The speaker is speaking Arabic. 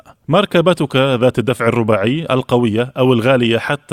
مركبتك ذات الدفع الرباعي القوية أو الغالية حتى